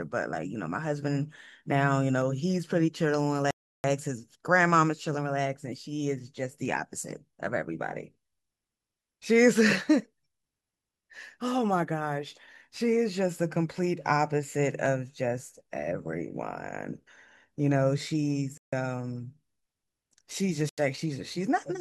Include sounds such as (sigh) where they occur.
but like, you know, my husband now, you know, he's pretty chill and relaxed. His grandmama's chill and relaxed, and she is just the opposite of everybody. She's, (laughs) oh my gosh, she is just the complete opposite of just everyone. You know, she's um She's just like she's she's not